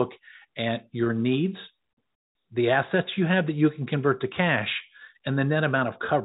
look at your needs, the assets you have that you can convert to cash, and the net amount of coverage